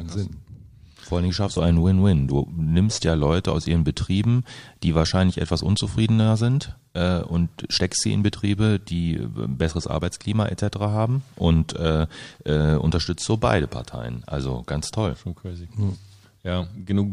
Sinn. Vor allen Dingen schaffst du einen Win-Win. Du nimmst ja Leute aus ihren Betrieben, die wahrscheinlich etwas unzufriedener sind äh, und steckst sie in Betriebe, die ein äh, besseres Arbeitsklima etc. haben und äh, äh, unterstützt so beide Parteien. Also ganz toll. Schon crazy. Hm. Ja, genug